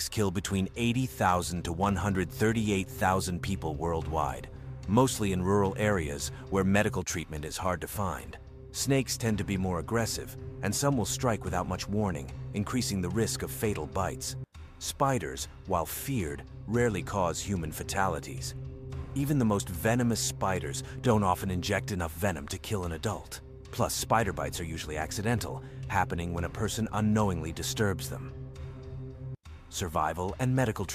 kill between 80,000 to 138,000 people worldwide, mostly in rural areas where medical treatment is hard to find. Snakes tend to be more aggressive, and some will strike without much warning, increasing the risk of fatal bites. Spiders, while feared, rarely cause human fatalities. Even the most venomous spiders don't often inject enough venom to kill an adult. Plus, spider bites are usually accidental, happening when a person unknowingly disturbs them. Survival and medical